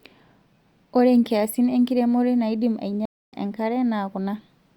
Ore nkiasin enkiremore naidim anyiala enkare naa kuna;